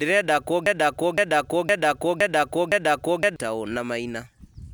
ndĩrenda kwongerera gĩtau na maina